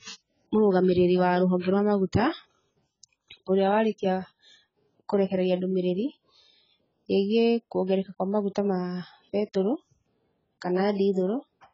mũrũgamĩrĩri wa rũhonge rwa maguta, ũrĩa warĩkia kũrekereria ndũmĩrĩri, ĩgiĩ kuongerereka kwa maguta ma betũrũ, kana ndithũrũ,